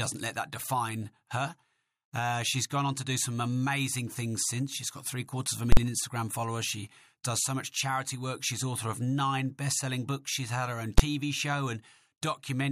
doesn't let that define her. Uh, she's gone on to do some amazing things since. She's got three quarters of a million Instagram followers. She does so much charity work. She's author of nine best selling books. She's had her own TV show and